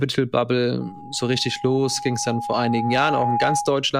Capital Bubble, so richtig los ging es dann vor einigen Jahren, auch in ganz Deutschland.